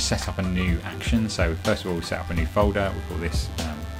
set up a new action. So first of all, we set up a new folder. we call this um,